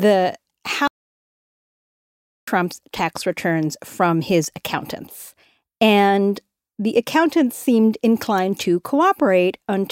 the House Trump's tax returns from his accountants. And the accountants seemed inclined to cooperate